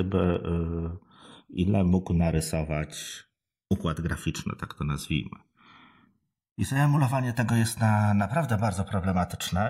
gdyby e, ile mógł narysować układ graficzny, tak to nazwijmy. I zaemulowanie tego jest na, naprawdę bardzo problematyczne